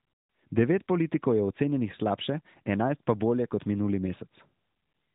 Devet politikov je ocenjenih slabše, enajst pa bolje kot minuli mesec.